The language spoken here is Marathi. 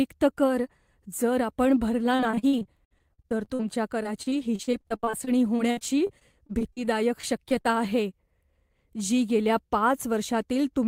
कर जर आपण भरला नाही, तर तुमच्या कराची हिशेबतपासणी होण्याची भीतीदायक शक्यता आहे, जी गेल्या पाच वर्षातील